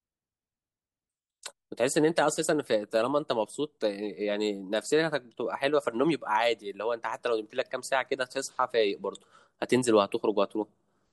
وتحس ان انت اساسا في طالما انت مبسوط يعني نفسيتك بتبقى حلوه فالنوم يبقى عادي اللي هو انت حتى لو نمت لك كام ساعه كده هتصحى فايق برضه هتنزل وهتخرج وهتروح